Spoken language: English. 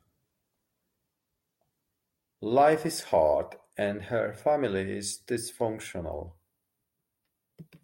Life is hard, and her family is dysfunctional.